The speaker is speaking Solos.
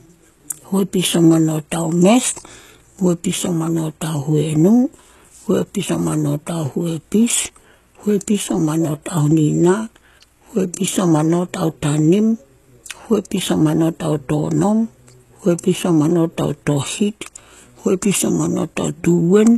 Huepis o manot ao mes, huepis o manot ao huenu, huepis o manot ao huepis, huepis o manot ao nina, huepis o manot ao tanim, huepis o manot ao tonom, huepis o manot ao tohit, huepis o manot ao tuwen,